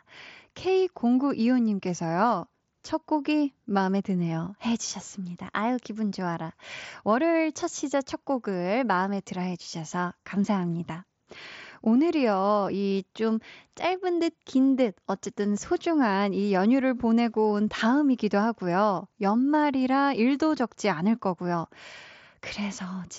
K0925님께서요. 첫 곡이 마음에 드네요. 해주셨습니다. 아유, 기분 좋아라. 월요일 첫 시작 첫 곡을 마음에 들어 해주셔서 감사합니다. 오늘이요, 이 좀 짧은 듯 긴 듯, 어쨌든 소중한 이 연휴를 보내고 온 다음이기도 하고요. 연말이라 일도 적지 않을 거고요. 그래서